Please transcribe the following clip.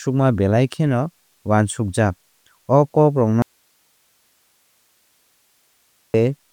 belai kheno uansukjak. O kokrokno tei